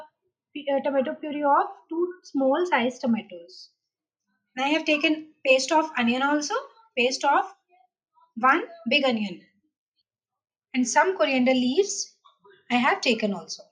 uh, tomato puree of two small sized tomatoes. Now I have taken paste of onion also, paste of one big onion and some coriander leaves I have taken also.